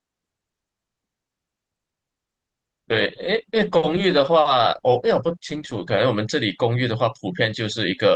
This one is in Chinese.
对，因为因为公寓的话，我因为我不清楚，可能我们这里公寓的话，普遍就是一个